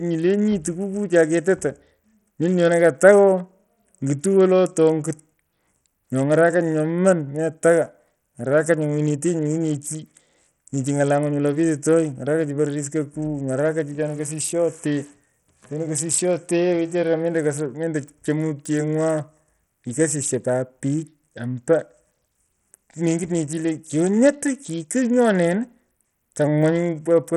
nyi le nyi tukukuu cha ketoto. mul nyona katagh o. nyutu wolo to ngut. nyo. ny’arakany nyo. an metaghaa. Ng’arakonyi nywinyinete mengit nye chi. mengit nyr chi ng’ala nywany wolo petitoy. ny’araka chi pororis ko ku. ng’araka chi chona kosisyote. Chona kesisyete yee wechara mendo chumutyenywa. kikosiyo pat pich. ombo. kimenyit nye chi lo kionyot. ki kigh nyo nen. tengwan